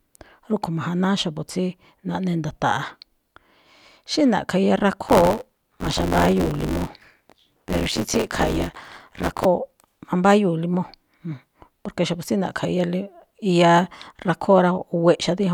Rúꞌkho̱ majanáá xa̱bo̱ tsí naꞌne nda̱ta̱ꞌa̱. Xí na̱ꞌkha̱ iya rakhóo̱, ma̱xámbáyúu̱ limóo, pero xí tsíꞌkha̱ iya rakhóo̱, mambáyúu̱ limóo, porque xa̱bo̱ tsí na̱ꞌkha̱ iya li raꞌkhóo, weꞌxa dí